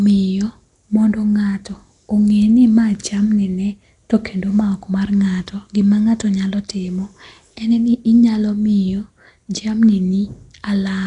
omiyo mondo nga'to onge' ni ma jamnine to kendo mae ok mar nga'to gima nga'to nyalo timo en ni inyalo miyo jamnini alama,